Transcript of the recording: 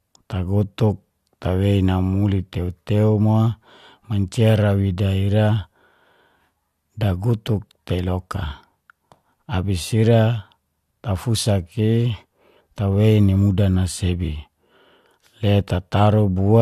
Tagutuk tawei namuli tew-tew mo mancia ra wida ira dagutuk tei loka abis ira tafusak i tawei ni mudan a sebi, le tataru